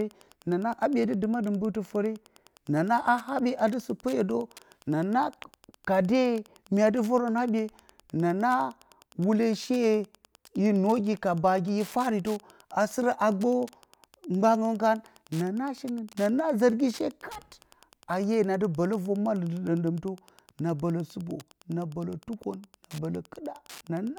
ha haa ha haɓye dɨ dɨma dɨ bɨr tə fəre na naa ha haɓye a dɨ sɨ peyə də na na kade nya dɨ vərən haɓye na naa wule she yə noogi ka bagi ya i fah a rido a sɨra a ɓaturun ɓa mgbangrə karən na naa shi na naa zɨrgi she kat a hye na dɨ bənlə vər malɨmtɨ ɗəmɗəmtə na bələ sɨpo na bələ tukə na bələ kɨɗa na